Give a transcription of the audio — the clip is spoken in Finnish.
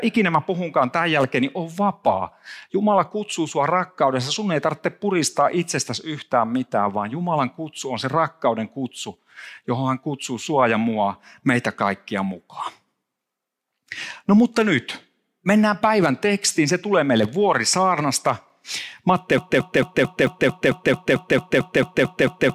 ikinä mä puhunkaan tämän jälkeen, niin on vapaa. Jumala kutsuu sua rakkaudessa. Sun ei tarvitse puristaa itsestäsi yhtään mitään, vaan Jumalan kutsu on se rakkauden kutsu, johon hän kutsuu sua ja mua, meitä kaikkia mukaan. No mutta nyt, Mennään päivän tekstiin, se tulee meille vuorisaarnasta, Matteuksen tällainen